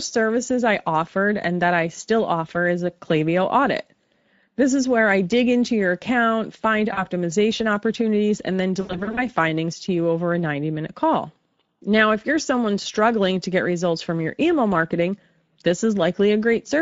services I offered and that I still offer is a Klaviyo audit. This is where I dig into your account, find optimization opportunities, and then deliver my findings to you over a 90 minute call. Now, if you're someone struggling to get results from your email marketing, this is likely a great